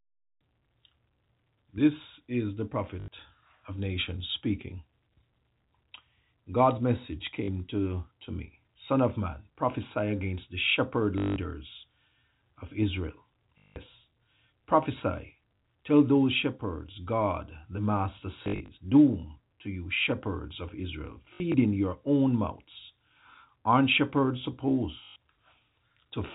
This is the prophet of nations speaking. God's message came to, to me Son of man, prophesy against the shepherd leaders of Israel. Yes, prophesy. Tell those shepherds, God the Master says, Doom to you, shepherds of Israel, feed in your own mouths. Aren't shepherds supposed to